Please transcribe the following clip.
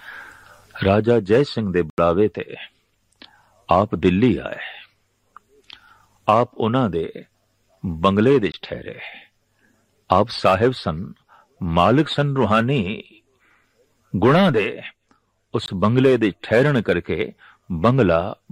ਰਾਜਾ ਜੈ ਸਿੰਘ ਦੇ ਬੁਲਾਵੇ ਤੇ ਆਪ ਦਿੱਲੀ ਆਏ ਆਪ ਉਹਨਾਂ ਦੇ ਬੰਗਲੇ ਵਿੱਚ ਠਹਿਰੇ ਆਪ ਸਾਹਿਬ ਸਨ ਮਾਲਕ ਸਨ ਰੂਹਾਨੀ ਗੁਣਾ ਦੇ ਉਸ ਬੰਗਲੇ ਦੇ ਠਹਿਰਣ ਕਰਕੇ ਬੰਗਲਾ